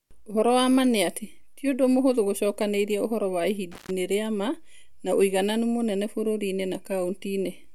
Ũhoro wa ma nĩ atĩ, ti ũndũ mũhũthũ gũcokanĩrĩria ũhoro wa ihinda-inĩ rĩa ma na ũigananĩru mũnene bũrũri-inĩ na kaunti-inĩ.